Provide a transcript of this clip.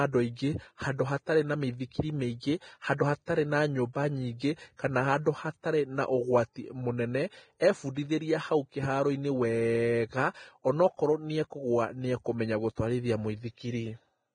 andũ aingĩ, handũ hatarĩ na mĩithikiri mĩingĩ, handũ hatarĩ na nyũmba nyingĩ, kana handũ hatarĩ na ũgwati mũnene, ebundithĩria hau kĩharo-inĩ wega, onakorwo nĩ ekũgwa nĩ ekũmenya gũtwarithia mũithikiri.